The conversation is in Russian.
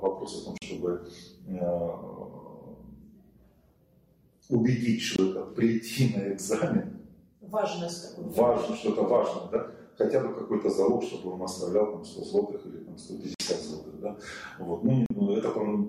о том, чтобы убедить человека прийти на экзамен. Важно, что важно, что-то важно, да? хотя бы какой-то залог, чтобы он оставлял там 100 злотых или там 150 злотых. Да? Вот. Ну, ну, это